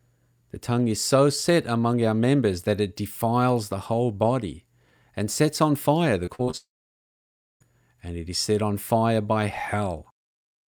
The tongue is so set among our members that it defiles the whole body, and sets on fire the course and it is set on fire by hell.